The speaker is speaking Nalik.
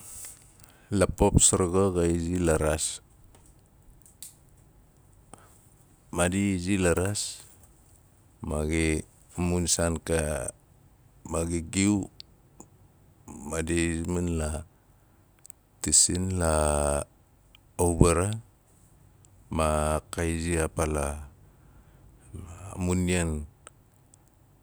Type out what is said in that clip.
La pop saraga, ga izi la raas maadi zi la raas, maadi a mun saan ka- maadi giu maadi min la- lasin a uvara ma ka izi a paa la a mun ian